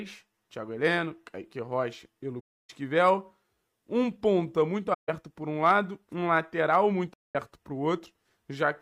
Thiago Heleno, Kaique Rocha e Lucas Esquivel. Um ponta muito aberto por um lado, um lateral muito aberto para o outro, já que